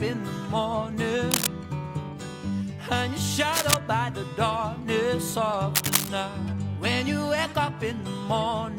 in the morning And you're shadowed by the darkness of the night When you wake up in the